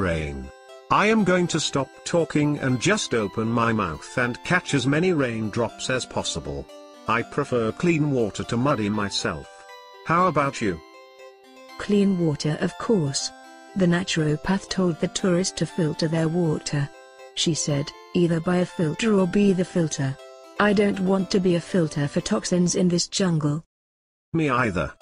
rain. I am going to stop talking and just open my mouth and catch as many raindrops as possible. I prefer clean water to muddy myself. How about you? Clean water of course. The naturopath told the tourist to filter their water. She said, either by a filter or be the filter. I don't want to be a filter for toxins in this jungle. Me either.